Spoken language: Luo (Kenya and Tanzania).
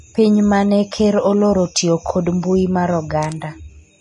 piny mane ker oloro tiyo kod mbui mar oganda